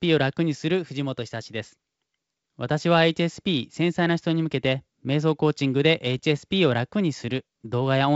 を楽にする藤本久志です私は HSP 繊細な人に向けて瞑想コーチングで HSP を楽にする動画や音